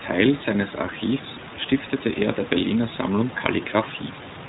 Teil seines Archivs stiftete er der Berliner Sammlung Kalligraphie.